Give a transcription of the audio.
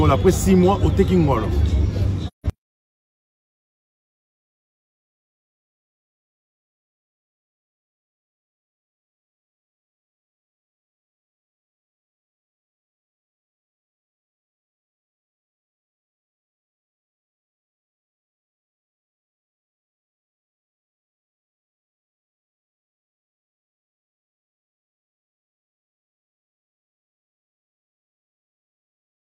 après 6 mois o teki ngolo